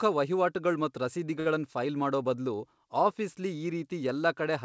ವಹಿವಾಟುಗಳ್ ಮತ್ ರಸೀದಿಗಳನ್ ಫೈಲ್ ಮಾಡೋ ಬದ್ಲು ಆಫೀಸ್ಲಿ ಈ ರೀತಿ ಎಲ್ಲ ಕಡೆ